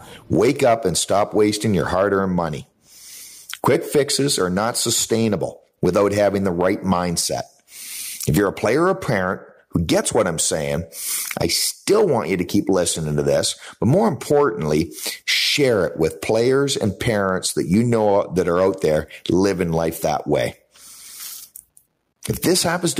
wake up and stop wasting your hard earned money. Quick fixes are not sustainable without having the right mindset. If you're a player or parent who gets what I'm saying, I still want you to keep listening to this, but more importantly, Share it with players and parents that you know that are out there living life that way. If this happens to